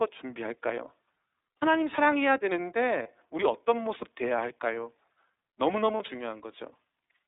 것 준비할까요? 하나님 사랑해야 되는데 우리 어떤 모습 돼야 할까요? 너무너무 중요한 거죠.